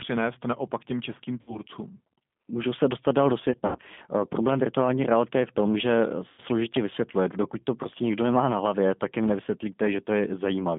přinést naopak těm českým tvůrcům? Můžu se dostat dál do světa. Eh, problém virtuální reality je v tom, že se složitě vysvětluje. Dokud to prostě nikdo nemá na hlavě, tak jim nevysvětlíte, že to je zajímavý.